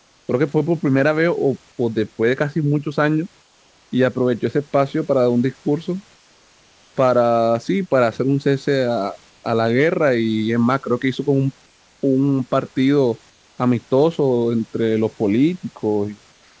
creo que fue por primera vez o, o después de casi muchos años y aprovechó ese espacio para dar un discurso, para, sí, para hacer un cese a, a la guerra y es más, creo que hizo con un, un partido amistoso entre los políticos y